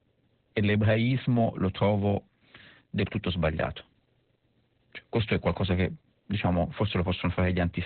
e l'ebraismo lo trovo del tutto sbagliato. Cioè, questo è qualcosa che diciamo, forse lo possono fare gli